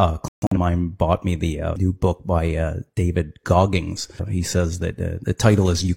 a, mine bought me the uh, new book by uh, David Goggins. He says that uh, the title is You